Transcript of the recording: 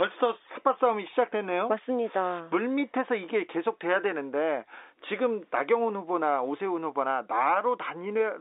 벌써 사파싸움이 시작됐네요. 맞습니다. 물밑에서 이게 계속 돼야 되는데 지금 나경원 후보나 오세훈 후보나 나로 단일화가